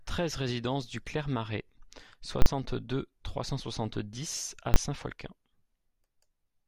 treize résidence du Clair Marais, soixante-deux, trois cent soixante-dix à Saint-Folquin